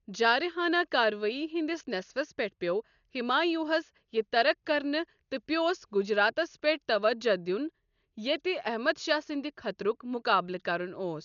جٲرِحانہٕ کارٕوٲیی ہٕنٛدِس نیصفس پیٹھ پیوٚو ہمایونٛہس یہِ ترک کرٕنہِ تہٕ پِیوس گجراتس پیٹھ توجہہ دین ییٚتہ احمد شاہ سندِ خطرُک مُقابلہٕ كرن اوس